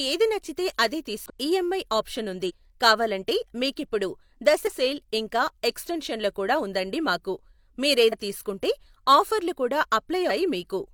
ఏది నచ్చితే అదే తీసుకోండి. ఇఎంఐ ఆప్షన్ ఉంది. కావాలంటే మీకిప్పుడు దసరా సేల్ ఇంకా ఎక్స్టెంషన్లో కూడా ఉందండి మాకు. మీరేదన్నా తీసుకుంటే ఆఫర్లు కూడా అప్లై అవుతాయి మీకు.